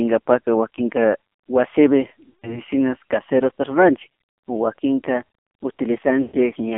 jampikpaka wakinka wasipi medicinas caserasta ruranchik guakinka utilizanchik ña